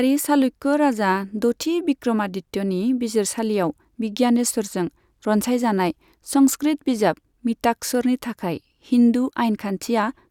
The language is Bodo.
चालुक्य राजा द'थि विक्रमादित्यनि बिजिरसालियाव विज्ञानेश्वरजों रनसायजानाय संस्कृत बिजाब मिताक्षरनि थाखाय हिन्दु आइन खान्थिया